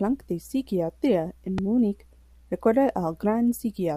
Planck de psiquiatría en Múnich recuerda al gran psiquiatra.